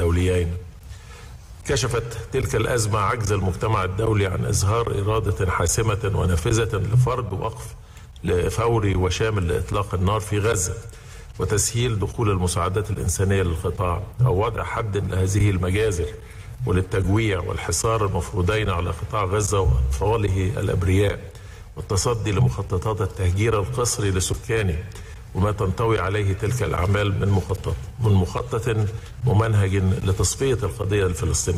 الدوليين كشفت تلك الأزمة عجز المجتمع الدولي عن إظهار إرادة حاسمة ونافذة لفرض وقف فوري وشامل لإطلاق النار في غزة وتسهيل دخول المساعدات الإنسانية للقطاع أو وضع حد لهذه المجازر وللتجويع والحصار المفروضين على قطاع غزة وأطفاله الأبرياء والتصدي لمخططات التهجير القسري لسكانه وما تنطوي عليه تلك الأعمال من مخطط من مخطط ممنهج لتصفية القضية الفلسطينية